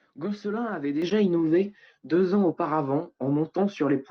Gosselin avait déjà innové deux ans auparavant en montant sur les